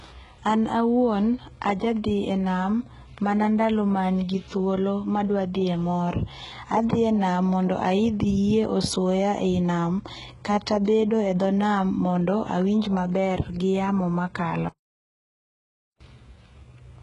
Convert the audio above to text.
An awuon aja dhi e nam mana ndalo ma an gi thuolo madwa dhie mor, adhi e nam mondo aidh yie osuoya ei nam kata bedo e dho nam mondo awinj maber gi yamo makalo